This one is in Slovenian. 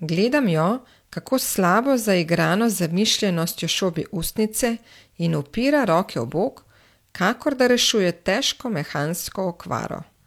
Gledam jo, kako s slabo zaigrano zamišljenostjo šobi ustnice in upira roke v bok, kakor da rešuje težko mehansko okvaro.